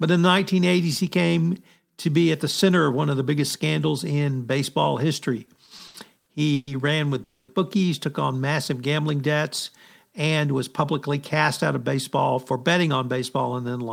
But in the 1980s, he came to be at the center of one of the biggest scandals in baseball history. He ran with bookies, took on massive gambling debts, and was publicly cast out of baseball for betting on baseball and then